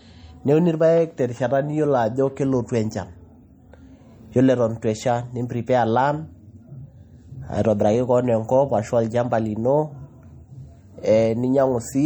neuni irpaek terishata niyiolo ajo kelotu enchan. Yiolo eton eitu esha, ni prepare land ,aitobiraki keon enkop arashu olchamba lino, eh ninyang'u